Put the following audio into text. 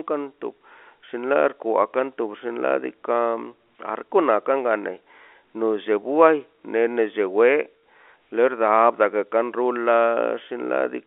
runkan to llin larkwan kanto bxin ladekan arkwanaꞌ kanganle nolle bwai nenelle bwei lerda bda gaga gan runla llenla